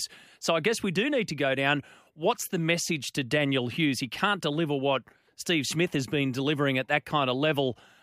So I guess we do need to go down. What's the message to Daniel Hughes? He can't deliver what Steve Smith has been delivering at that kind of level.